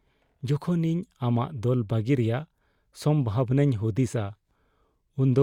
ᱡᱚᱠᱷᱚᱱ ᱤᱧ ᱟᱢᱟᱜ ᱫᱚᱞ ᱵᱟᱹᱜᱤ ᱨᱮᱭᱟᱜ ᱥᱚᱢᱵᱷᱚᱵᱚᱱᱟᱧ ᱦᱩᱫᱤᱥᱟᱹ , ᱩᱱᱫᱚ